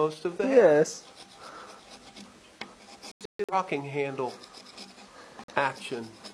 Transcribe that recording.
most of the hair. Yes. See rocking handle action.